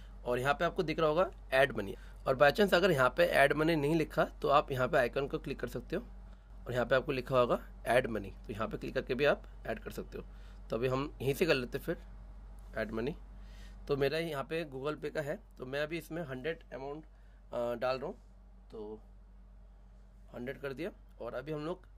और यहाँ पे आपको दिख रहा होगा ऐड मनी और बाई चांस अगर यहाँ पे ऐड मनी नहीं लिखा तो आप यहाँ पे आइकन को क्लिक कर सकते हो और यहाँ पे आपको लिखा होगा ऐड मनी तो यहाँ पे क्लिक करके भी आप ऐड कर सकते हो तो अभी हम यहीं से कर लेते फिर ऐड मनी तो मेरा यहाँ पे गूगल पे का है तो मैं अभी इसमें हंड्रेड अमाउंट डाल रहा हूँ तो हंड्रेड कर दिया और अभी हम लोग